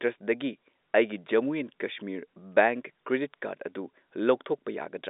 ꯁꯥꯏꯇ꯭ꯔꯁꯗꯒꯤ ꯑꯩꯒꯤ Jammu ꯑꯦꯟꯀꯁꯃꯤꯔ bank credit card ꯑꯗꯨ ꯂꯧꯊꯣꯛꯄ ꯌꯥꯒꯗ꯭ꯔꯥ?